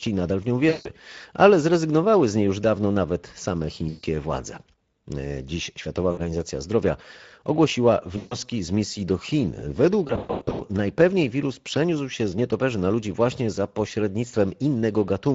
nadal w nią wierzy, ale zrezygnowały z niej już dawno nawet same chińskie władze. E, dziś Światowa Organizacja Zdrowia ogłosiła wnioski z misji do Chin. Według raportu najpewniej wirus przeniósł się z nietoperzy na ludzi właśnie za pośrednictwem innego gatunku,